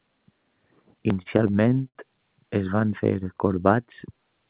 Inicialment, es van fer corbats